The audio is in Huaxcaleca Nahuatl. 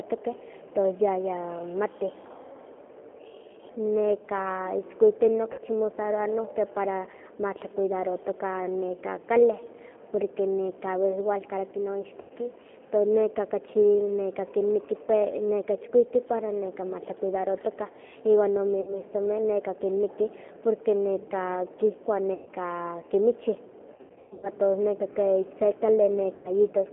tos yaya matih. Nekah itzkuintih okachi mosarowa no para matlacuidarohtokah neka cale, porque neka a ves walkalaki no ichtikih, tos neka kachi kena kiniki pe- neka itzkuinti para neka ma tlacuidarohtoka iwan non mimistomeh neka kinniki porque neka kihkua neka kimichi, iwa tos neka ke ich se kali neka yitos